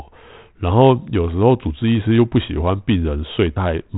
然后有时候主治医师又不喜欢病人睡太麻